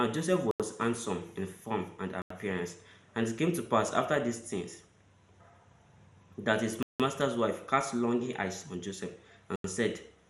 Joseph was handsome in form and appearance, and it came to pass after these things that his master's wife cast longing eyes on Joseph and said,